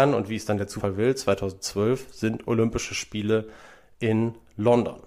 Und wie es dann der Zufall will, 2012 sind Olympische Spiele in London.